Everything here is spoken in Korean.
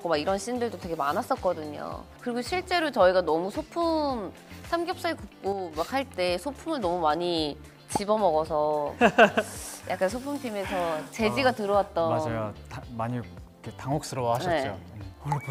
막 이런 씬들도 되게 많았었거든요. 그리고 실제로 저희가 너무 소품 삼겹살 굽고 막 할 때 소품을 너무 많이 집어 먹어서 약간 소품팀에서 아, 제지가 들어왔던 맞아요. 다- 많이 당혹스러워하셨죠. 네. 음. 원래